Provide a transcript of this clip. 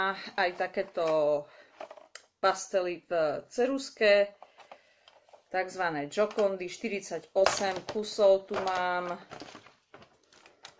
aj takéto pastely v ceruske, tzv. Jokondy, 48 kusov tu mám,